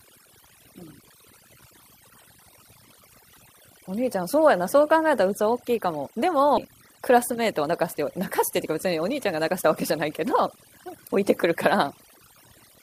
ううんお兄ちゃんそうやなそう考えたら器大きいかもでもにクラスメートは泣かしてよ泣かしてっていうか別にお兄ちゃんが泣かしたわけじゃないけど 置いてくるから